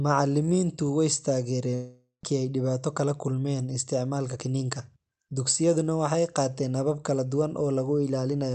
Macallimiintu way is taageereen markii ay dhibaato kala kulmeen isticmaalka kiniinka, dugsiyaduna waxay qaateen habab kala duwan oo lagu ilaalinayo